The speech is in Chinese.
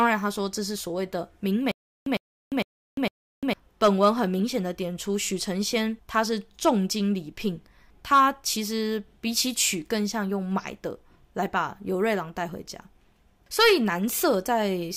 然他说这是所谓的明媒本文很明显的点出许承先他是重金礼聘，他其实比起娶更像用买的来把尤瑞郎带回家。所以男色在